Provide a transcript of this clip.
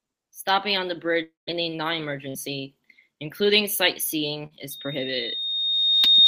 Stopping on the bridge any non-emergency, including sightseeing, is prohibited.